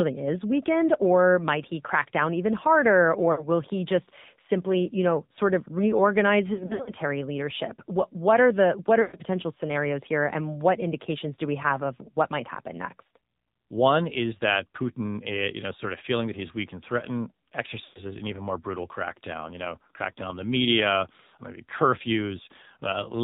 really is weakened, or might he crack down even harder, or will he just simply, you know, sort of reorganize his military leadership? What what are the what are potential scenarios here, and what indications do we have of what might happen next? One is that Putin, eh, you know, sort of feeling that he's weak and threatened, exercises an even more brutal crackdown, you know, crackdown on the media, maybe curfews, uh,